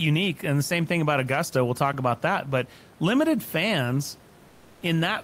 unique. And the same thing about Augusta. We'll talk about that. But limited fans in that